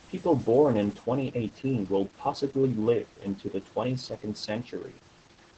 People born in twenty-eighteen will possibly live into the twenty-second century.